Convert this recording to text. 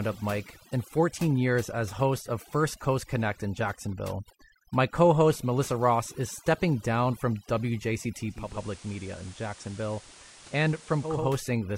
Roundup mic and 14 years as host of First Coast Connect in Jacksonville, my co host Melissa Ross is stepping down from WJCT Public Media in Jacksonville and from co hosting this